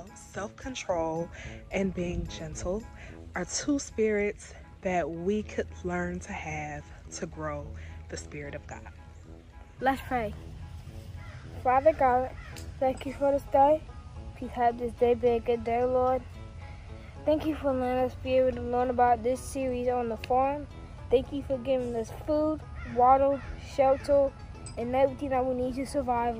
self control and being gentle are two spirits that we could learn to have to grow the Spirit of God. Let's pray. Father God, thank you for this day. Please have this day be a good day, Lord. Thank you for letting us be able to learn about this series on the farm. Thank you for giving us food, water, shelter, and everything that we need to survive,